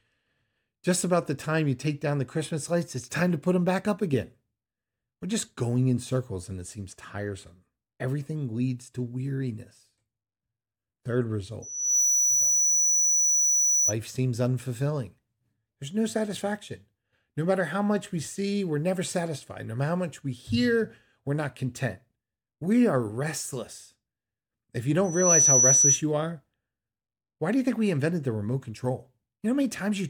Just about the time you take down the Christmas lights, it's time to put them back up again. We're just going in circles and it seems tiresome. Everything leads to weariness. Third result without a purpose. Life seems unfulfilling. There's no satisfaction. No matter how much we see, we're never satisfied. No matter how much we hear, we're not content. We are restless. If you don't realize how restless you are, why do you think we invented the remote control? You know how many times you